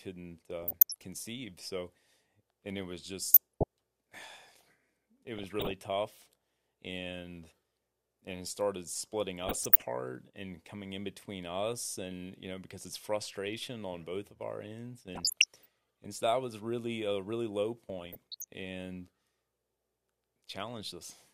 couldn't uh, conceive. So and it was just it was really tough and and it started splitting us apart and coming in between us and you know because it's frustration on both of our ends and and so that was really a really low point and challenged us